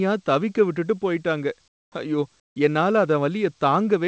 தவிக்க விட்டுட்டு போயிட்டாங்க, ஐயோ! என்னால அத வலிய தாங்கவே